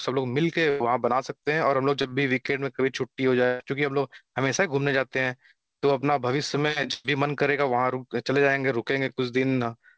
सब लोग मिल के वहाँ बना सकते हैं और हम लोग जब भी वीकेंड में कभी छुट्टी हो जाए क्योंकि हम लोग हमेशा ही घूमने जाते हैं तो अपना भविष्य में जब भी मन करेगा वहाँ रुक चले जाएंगे रुकेंगे कुछ दिन